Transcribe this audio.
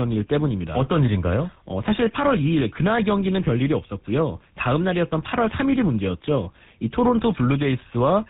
일 때문입니다. 어떤 일인가요? 어, 사실 8월 2일 그날 경기는 별일이 없었고요. 다음 날이었던 8월 3일이 문제였죠. 이 토론토 블루제이스와